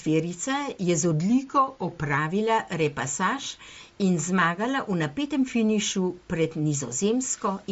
četverica je z odliko opravila repasaž in zmagala v napetem finišu pred Nizozemsko